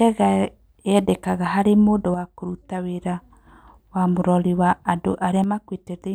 njega yendekaga harĩ mũndũ wa kũruta wĩra wa mũrori wa andũ arĩa makuĩte